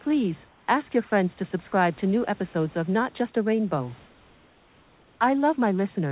Please, ask your friends to subscribe to new episodes of Not Just a Rainbow. I love my listeners